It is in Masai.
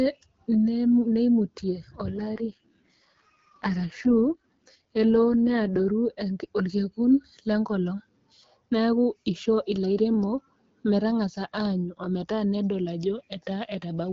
neimutie olari arashu, elo neadoru olkekun le enkolong' neaku eisho ilairemok metang'asa aanyu ometaa nedol ajo etabautwa